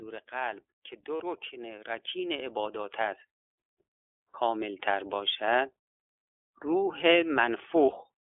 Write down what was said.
قلب که دو رکن رکین عبادات است کاملتر باشد روح منفوخ